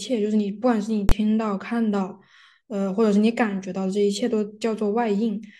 切，就是你不管是你听到、看到，呃，或者是你感觉到的这一切，都叫做外应。